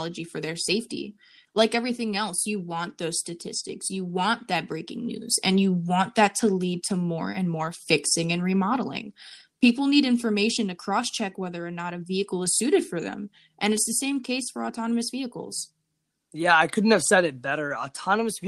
for their safety. Like everything else, you want those statistics, you want that breaking news, and you want that to lead to more and more fixing and remodeling. People need information to cross check whether or not a vehicle is suited for them. And it's the same case for autonomous vehicles. Yeah, I couldn't have said it better. Autonomous